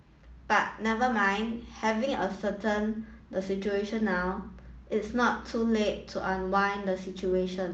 but never mind having ascertain the situation now it's not too late to unwind the situation